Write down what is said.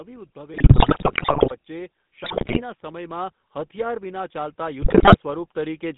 નવી ઉદ્દભવેલ મહાસત્તાઓ વચ્ચે શાંતિના સમયમાં હથિયાર વિના ચાલતા યુદ્ધના સ્વરુપ તરીકે